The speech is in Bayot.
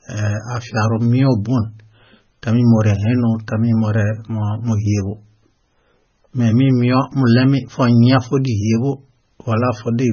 afiarumio bón, tami móreheno, tami more móhieḃo. Memimiomuɭemi foñia fódihieḃo wala fodeb